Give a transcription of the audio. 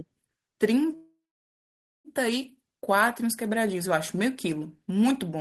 trinta e quatro e uns quebradinhos, eu acho. Meio quilo. Muito bom.